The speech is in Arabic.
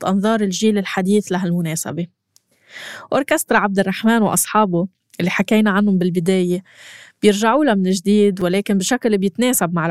أنظار الجيل الحديث لهالمناسبة أوركسترا عبد الرحمن وأصحابه اللي حكينا عنهم بالبداية بيرجعوا لها من جديد ولكن بشكل بيتناسب مع